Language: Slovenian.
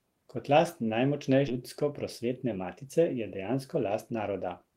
Kot last najmočnejše ljudsko prosvetne matice je dejansko last naroda.